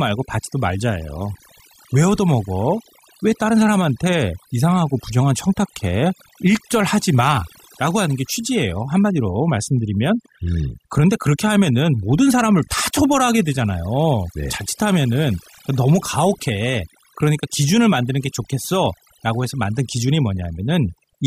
말고 받지도 말자예요. 외워도 먹어. 왜 다른 사람한테 이상하고 부정한 청탁해. 일절 하지 마. 라고 하는 게 취지예요. 한마디로 말씀드리면. 음. 그런데 그렇게 하면은 모든 사람을 다 처벌하게 되잖아요. 네. 자칫하면은 그러니까 너무 가혹해. 그러니까 기준을 만드는 게 좋겠어. 라고 해서 만든 기준이 뭐냐면은